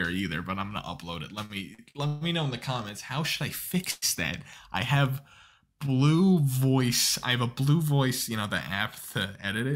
either, but I'm gonna upload it. Let me let me know in the comments how should I fix that. I have blue voice. I have a blue voice, you know, the app to edit it,